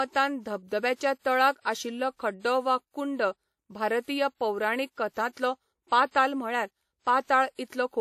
मतान धबधब्याच्या तळाक आशिल्लो खड्डो वा कुंड भारतीय पौराणीक कथांतलो पाताल म्हळ्यार पाताळ इतलो